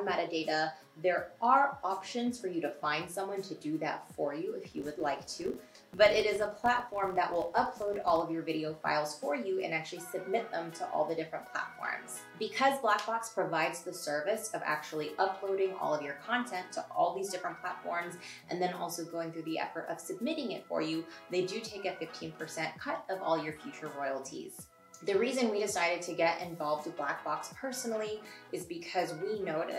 metadata. There are options for you to find someone to do that for you if you would like to but it is a platform that will upload all of your video files for you and actually submit them to all the different platforms. Because Blackbox provides the service of actually uploading all of your content to all these different platforms and then also going through the effort of submitting it for you, they do take a 15% cut of all your future royalties. The reason we decided to get involved with Black Box personally is because we noticed